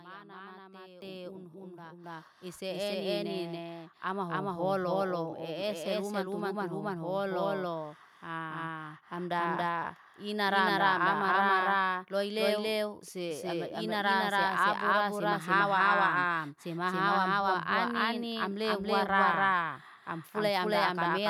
lalaya manamate um un ho onla ese enine. Ama hoholo omese luman tu luman hoholo. Aa amda inara amda amara loileo se amra inara se abura se mahawaam. Semahawa ham hua anin am lehua raa. Am fule amda aka